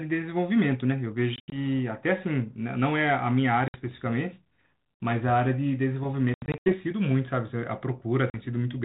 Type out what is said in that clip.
de desenvolvimento, né? Eu vejo que, até assim, n- não é a minha área especificamente, mas a área de desenvolvimento tem crescido muito, sabe? A procura sido muito